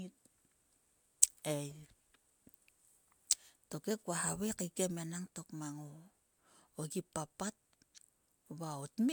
lmit ei. Tokhe kua havai kaekiem enangtok mango ogi papat va o tmik